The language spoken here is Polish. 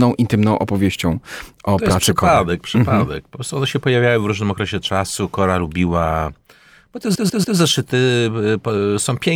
intymną opowieścią o to pracy jest przypadek, przypadek. Mhm. Po prostu one się pojawiały w różnym okresie czasu. Kora lubiła bo te zeszyty e, są